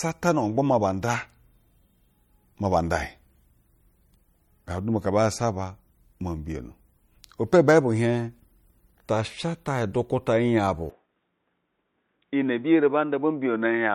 satane ma gba maa ba nda. Maa ba nda ij habu mo aka baa zasaba mobi mbiyon. Ibe po boyibu hiɛj tasha utaye udwukmitwo nyabu o. Iyi ne abi eri ba nda ba mbiyono nyabu